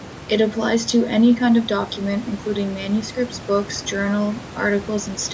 It applies to any kind of document, including manuscripts, books, journal articles, and